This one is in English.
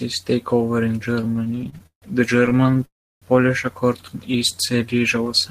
takeover in Germany, the "German-Polish Accord on East Silesia" was